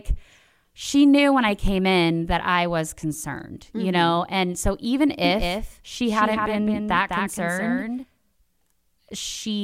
she knew when I came in that I was concerned, mm-hmm. you know? And so even if she hadn't been that concerned, she